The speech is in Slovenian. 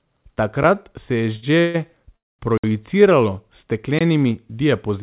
Takrat se je že projiciralo s steklenimi